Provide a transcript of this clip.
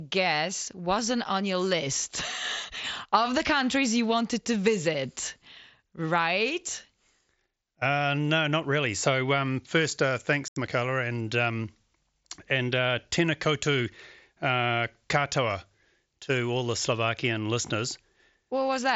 guess wasn't on your list of the countries you wanted to visit, right? Uh, no, not really. So um, first, uh, thanks, Makala, and um, and uh, tena koutou uh, katoa to all the Slovakian listeners. What was